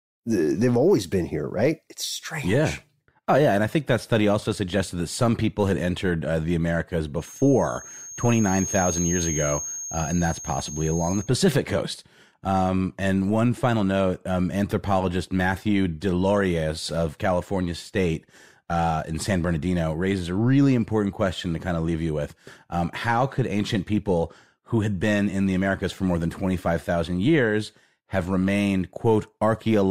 They've always been here, right? It's strange. Yeah. Oh, yeah. And I think that study also suggested that some people had entered uh, the Americas before 29,000 years ago, uh, and that's possibly along the Pacific coast. Um, and one final note um, anthropologist Matthew Des Lauriers of California State uh, in San Bernardino raises a really important question to kind of leave you with. Um, how could ancient people who had been in the Americas for more than 25,000 years have remained, quote,